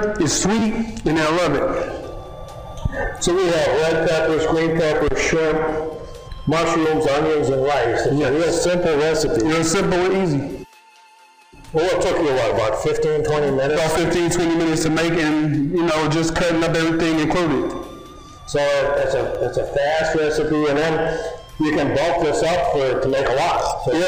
it's sweet, and they'll love it. So we have red peppers, green peppers, shrimp, mushrooms, onions, and rice. It's yeah. a real simple recipe. Real simple and easy. Well, it took you, what, about 15, 20 minutes? About 15, 20 minutes to make and, you know, just cutting up everything included. So it's a, it's a fast recipe, and then you can bulk this up for to make a lot. So yeah. if